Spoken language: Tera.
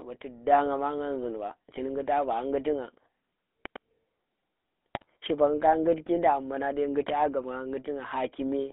ɓa tu danga ma ngan zing ba chin ngutang ba a ngutunga shipa nga ka ngutkinda ammana dai ngutang a gap ma ngutinga hakuna